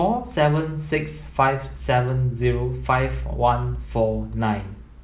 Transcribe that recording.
four seven six five seven zero five one four nine